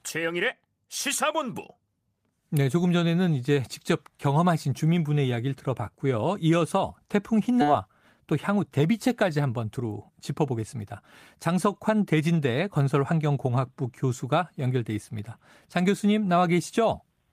최영일의 시사본부. 네, 조금 전에는 이제 직접 경험하신 주민분의 이야기를 들어봤고요. 이어서 태풍 흰남노의 규모와 또 향후 대비책까지 한번 두루 짚어보겠습니다. 장석환 대진대 건설환경공학부 교수가 연결돼 있습니다. 장 교수님 나와 계시죠?